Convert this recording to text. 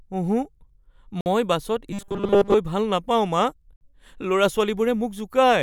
ওহোঁ! মই বাছত স্কুললৈ গৈ ভাল নাপাও, মা। ল'ৰা-ছোৱালীবোৰে মোক জোকায়।